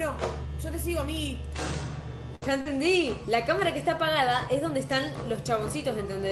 Yo te sigo, a mí. Ya entendí. La cámara que está apagada es donde están los chaboncitos, ¿entendés?